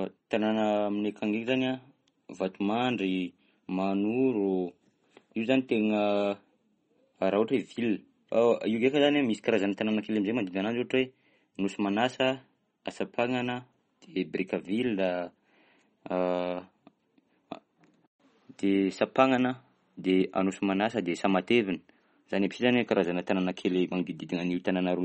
Tanàna aminay akagny ndraika zany a: Vatomandry, Mahanoro, io zany tegna raha ohatra hoe ville. Io ndraika zany a misy karazana tanànakely am'zay manodidigna anazy ohatra hoe: nosy Manasa, Ansapagnana, de Brickaville a, a- de Sampagnana de anosy Manasa de Sahamatevina, zany aby si zany a karazana tanànakely manodidididina an'io tanàna roa